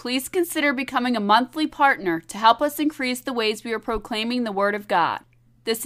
please consider becoming a monthly partner to help us increase the ways we are proclaiming the Word of God. This